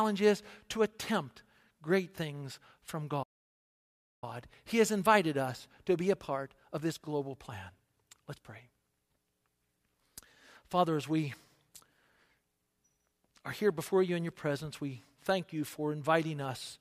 is to attempt great things from God. He has invited us to be a part of this global plan. Let's pray. Father, as we are here before you in your presence. We thank you for inviting us